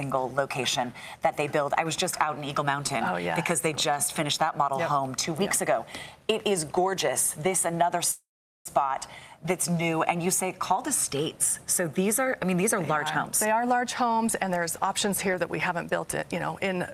single location that they build. I was just out in Eagle Mountain oh, yeah. because they just finished that model yep. home two weeks yep. ago. It is gorgeous. This another spot that's new, and you say called estates. So these are, I mean, these are large homes. They are large homes, and there's options here that we haven't built it, you know, in